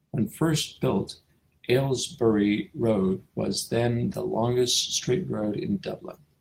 When first built, Ailesbury road was then the longest straight road in Dublin.